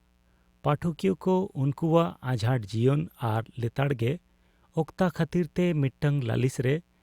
ᱯᱟᱴᱷᱚᱠᱤᱭᱟᱹ ᱠᱚ ᱩᱱᱠᱩᱣᱟᱜ ᱟᱡᱷᱟᱴ ᱡᱤᱭᱚᱱ ᱟᱨ ᱞᱮᱛᱟᱲᱜᱮ ᱚᱠᱛᱟ ᱠᱷᱟᱹᱛᱤᱨᱛᱮ ᱢᱤᱫᱴᱟᱝ ᱞᱟᱹᱞᱤᱥ ᱨᱮ